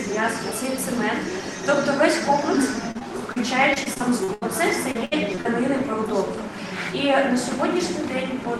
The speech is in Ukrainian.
зв'язки, це і цемент. Тобто весь комплекс, включаючи сам зуб, оце все є тканини пародонта. І на сьогоднішній день по